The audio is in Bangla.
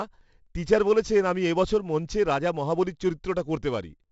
টিচার বলেছেন আমি এ বছর মঞ্চে রাজা মহাবলীর চরিত্রটা করতে পারি।